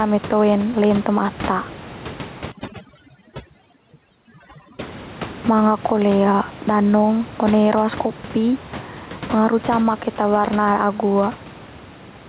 eme toen lentem ata. Manga kole danong one roas kopi pengaru cama keta warna agu